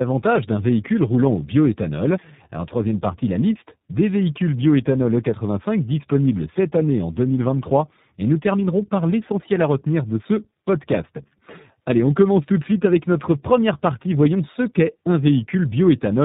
avantages d'un véhicule roulant au bioéthanol, en troisième partie la liste des véhicules bioéthanol E85 disponibles cette année en 2023, et nous terminerons par l'essentiel à retenir de ce podcast. Allez, on commence tout de suite avec notre première partie. Voyons ce qu'est un véhicule bioéthanol